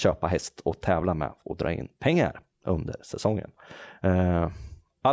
köpa häst och tävla med och dra in pengar under säsongen. Eh,